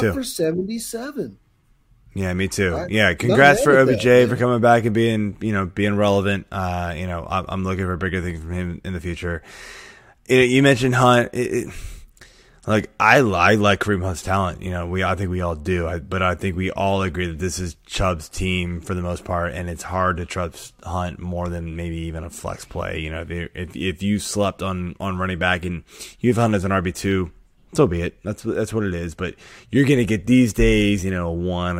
too. for 77. Yeah, me too. yeah, congrats for OBJ that, for coming back and being, you know, being relevant. Uh, you know, I'm, looking for bigger things from him in the future. know, you mentioned Hunt. It, it, like I, I like Kareem Hunt's talent. You know, we I think we all do. I, but I think we all agree that this is Chubb's team for the most part, and it's hard to trust Hunt more than maybe even a flex play. You know, if if, if you slept on on running back and you have Hunt as an RB two, so be it. That's that's what it is. But you're gonna get these days, you know, one